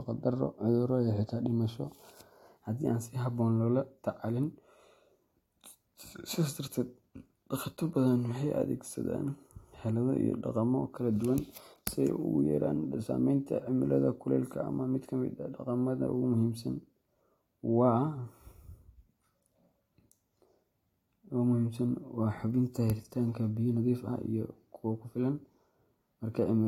nafaqo-darro, cudurro, iyo xitaa dhimasho haddii aan si habboon loola tacaalin. Sidaas darteed, dhaqato badan waxay adeegsadaan xeelado iyo dhaqammo kala duwan si ay u yareeyaan saameynta cimilada kulaylka ah. Mid ka mid ah dhaqamada ugu muhiimsan waa hubinta helitaanka biyo nadiif ah iyo kuwo ku filan. Marka